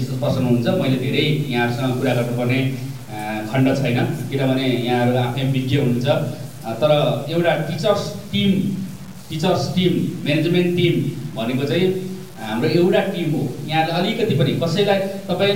research person हुनुहुन्छ मैले धेरै यहाँहरूसँग कुरा गर्नुपर्ने खण्ड छैन किनभने यहाँहरू आफै विज्ञ हुनुहुन्छ तर एउटा teachers team teachers team management team भनेको चाहिँ हाम्रो एउटा टिम हो यहाँले अलिकति पनि कसैलाई तपाईँलाई